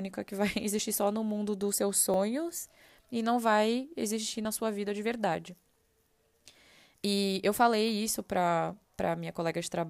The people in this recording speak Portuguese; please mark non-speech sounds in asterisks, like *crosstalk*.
que vai *laughs* existir só no mundo dos seus sonhos e não vai existir na sua vida de verdade. E eu falei isso pra minha colega de